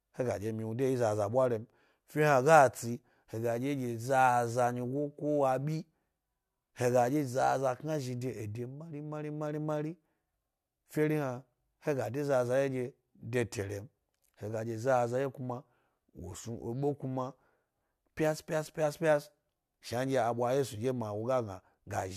he ga ɗye mwnu de yi zaza bwari’o n, fe hna ga tsi he ga dye ɗye zaza nyigo ka wa bi he ga dye zaza kna zhi wo de gnu mari mari, ferii hna he ga de zaza wyedye de fere n. lega dye zaza snu ebe kuma pis pis pis pis shnandye a bwa yesu dye ma wo ga gbm ga